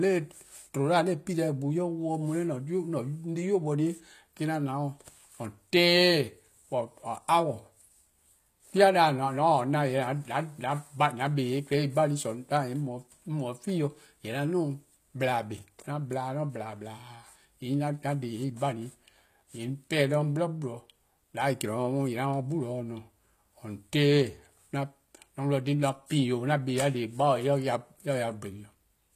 'de tluh 'dlu 'de pileh 'i gbu bo, 'wluh 'de mu 'de 'an 'de 'an 'de-di :boi' 'bli deh+-' dih, me-: 'an na-a dih. for day, for hour. 'Kwi-a 'da :mor :on taa na :yee' an buh+ en gba-dih, sometime, :yee' 'on mu 'de field, :yee' 'on :duo'-dih ple-a 'weh, :mor 'on ple-dih pleeee:, :yee' 'an deh :daa en gba-dih. :yee' 'on 'pehn-dih 'de 'on 'bli 'gbu, :yee' 'de 'we-eh :dao' 'di :yee' 'an mu 'de 'gbu dih :dhee untail'an pain 'o 'an buh+-a deh :en gba-a en 'ye ya behni:.